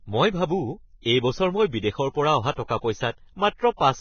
মই ভাবো এইবছৰ মই বিদেশৰ পৰা অহা টকা-পইচাত মাত্ৰ পাঁচ